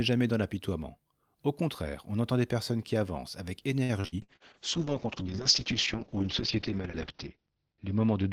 jamais dans l'apitoiement. Au contraire, on entend des personnes qui avancent avec énergie, souvent contre des institutions ou une société mal adaptée. Les moments de